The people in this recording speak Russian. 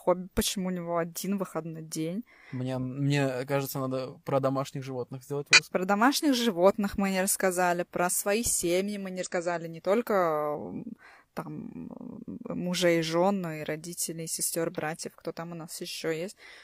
хобби, почему у него один выходной день. Мне, мне кажется, надо про домашних животных сделать выпуск. Про домашних животных мы не рассказали, про свои семьи мы не рассказали, не только э, там э, мужей и жен, но и родителей, сестер, братьев, кто там у нас еще есть.